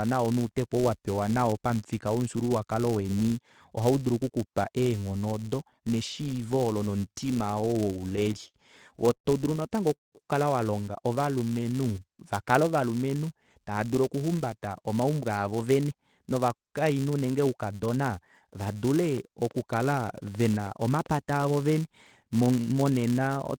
nao nouteku oo waputuka nao pamufika womufyuululwakalo weni ohaudulu okukupa eenghono odo neshiivo olo nomutima oo wouleli woo taudulu natango okukala walonga ovalumenhu vakale ovalumenhu taa dulu okuhumbata omaumbo avo vene novakainhu nenge oukadona vadule okukala vena omapata avo vene monena